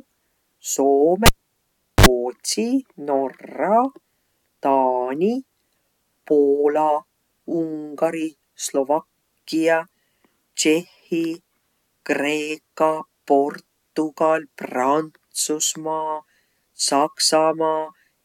Soome, Roodsi, Norra, Taani, Poola, Ungari, Slovakkia, Tšehhi, Kreeka, Portugal, Prantsusmaa, Saksamaa,